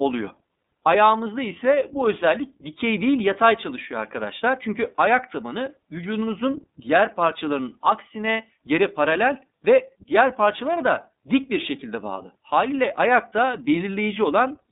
oluyor. Ayağımızda ise bu özellik dikey değil yatay çalışıyor arkadaşlar. Çünkü ayak tabanı vücudunuzun diğer parçalarının aksine yere paralel ve diğer parçalara da dik bir şekilde bağlı. Haliyle ayakta belirleyici olan